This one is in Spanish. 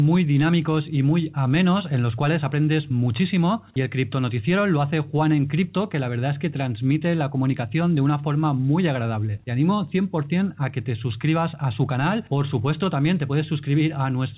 muy dinámicos y muy amenos en los cuales aprendes muchísimo y el cripto noticiero lo hace Juan en Cripto, que la verdad es que transmite la comunicación de una forma muy agradable. Te animo 100% a que te suscribas a su canal, por supuesto también te puedes suscribir a nuestro